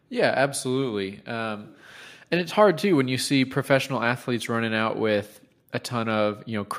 Yeah, absolutely. Um, and it's hard too when you see professional athletes running out with a ton of you know